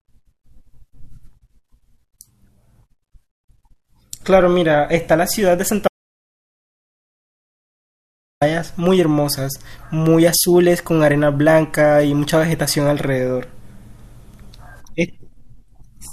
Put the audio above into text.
claro, mira, está la ciudad de Santa playas muy hermosas, muy azules, con arena blanca y mucha vegetación alrededor. Es-